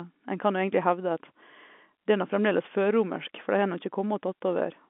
En kan jo egentlig hevde at det er nå fremdeles førromersk, for de har nå ikke kommet og tatt over